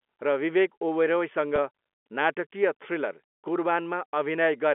र विवेक ओबेरोईसँग नाटकीय थ्रिलर कुर्बानमा अभिनय